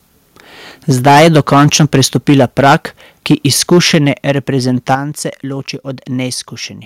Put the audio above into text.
Zdaj je dokončno prestopila prag, ki izkušene reprezentance loči od neizkušenih.